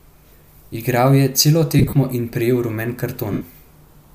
Igral je celo tekmo in prejel rumen karton.